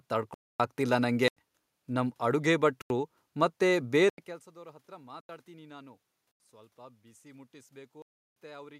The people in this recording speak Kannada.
ತಡ್ಕೊಳಕ್ಕಾಗ್ತಿಲ್ಲ ನಂಗೆ.. ನಮ್ ಅಡುಗೆಭಟ್ರು ಮತ್ತೆ ಬೇರೆ ಕೆಲ್ಸದೋರ್ಹತ್ರ ಮಾತಾಡ್ತೀನಿ ನಾನು.. ಸ್ವಲ್ಪ ಬಿಸಿ ಮುಟ್ಟಿಸ್ಬೇಕು ಅನ್ಸತ್ತೆ ಅವ್ರಿಗೆ.